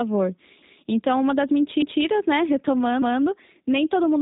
favor. Então, uma das mentiras, né, retomando, nem todo mundo